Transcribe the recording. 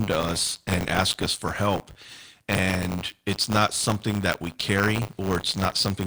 to us and ask us for help, and it's not something that we carry or it's not something